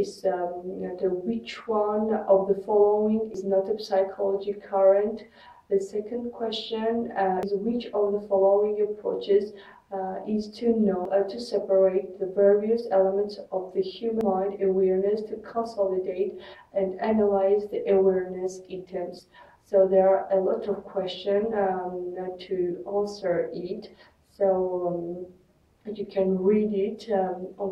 Is um, the which one of the following is not a psychology current? The second question uh, is which of the following approaches uh, is to know, uh, to separate the various elements of the human mind awareness to consolidate and analyze the awareness items. So there are a lot of questions um, to answer it. So um, you can read it um, on